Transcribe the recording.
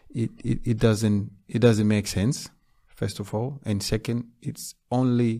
it, it, it doesn't it doesn't make sense first of all and second it's only